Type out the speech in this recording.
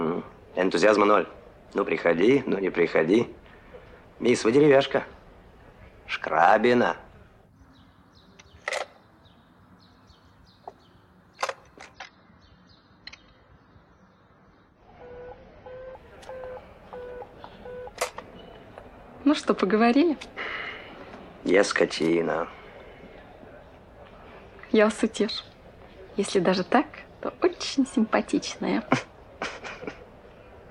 Энтузиазма ноль. Ну, приходи, ну не приходи. Мисс, вы деревяшка. Шкрабина. Ну что, поговорили? Я скотина. Я вас утешу. Если даже так, то очень симпатичная.